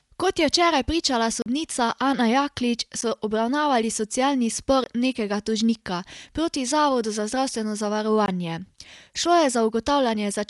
Kot je včeraj pričala sodnica Ana Jaklič, so obravnavali socialni spor nekega tožnika proti zavodu za zdravstveno zavarovanje, šlo je za ugotavljanje